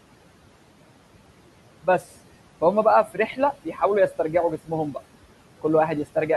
يعني بس فهم بقى في رحله بيحاولوا يسترجعوا جسمهم بقى كل واحد يسترجع